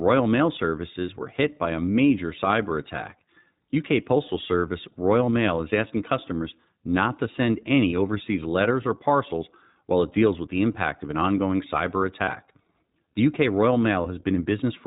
Royal Mail services were hit by a major cyber attack. UK Postal Service Royal Mail is asking customers not to send any overseas letters or parcels while it deals with the impact of an ongoing cyber attack. The UK Royal Mail has been in business for